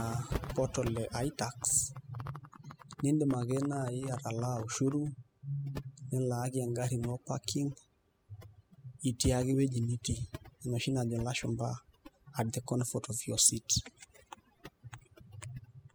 portal e itax niidim ake naai atalaa ushuru nilaaki engarri ino parking itii ake ewueji nitii enoshi najo ilashumba at the comfort of your seat.